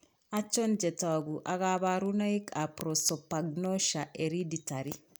Achon chetogu ak kaborunoik ab prosopagnosia, hereditary